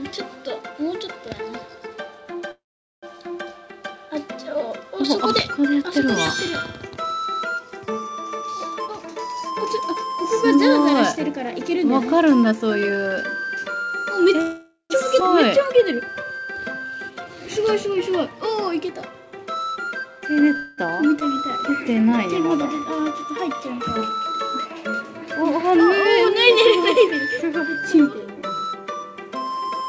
ちょっともうちょっとやなあっちょおそこであそこでやってるわここがザラザラしてるからいけるんだよ、ね、分かるんだそういうめっちゃるめっちゃ向けてるすけた手出た見たい見たい出てないあちょっと入っちゃうかおおいいすごい